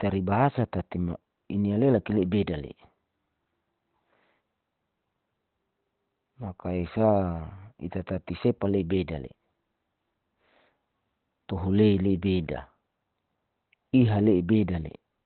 itari bahasa tatima inialelak beda'le maka esa ita tati sepa le bedal 'le, tohule leibeda, iha le ibeda le,